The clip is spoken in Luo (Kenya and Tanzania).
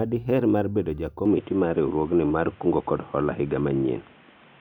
diher mar bedo jakomiti mar riwruogni mar kungo kod hola higa manyien